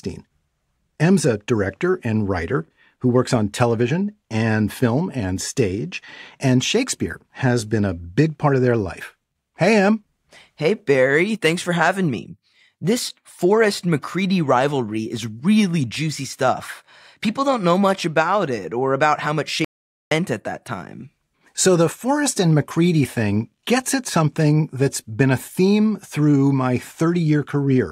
Em's a director and writer who works on television and film and stage, and Shakespeare has been a big part of their life. Hey, Em. Hey, Barry. Thanks for having me. This Forrest Macready rivalry is really juicy stuff. People don't know much about it or about how much Shakespeare meant at that time. So the Forrest and Macready thing gets at something that's been a theme through my 30 year career